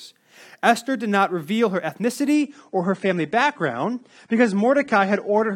Esther did not reveal her ethnicity or her family background because Mordecai had ordered